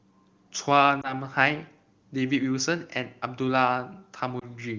Chua Nam Hai David Wilson and Abdullah Tarmugi